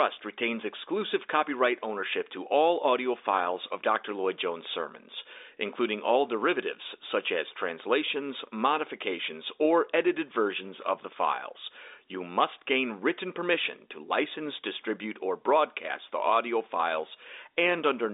Trust retains exclusive copyright ownership to all audio files of Dr. Lloyd Jones' sermons, including all derivatives such as translations, modifications, or edited versions of the files. You must gain written permission to license, distribute, or broadcast the audio files, and under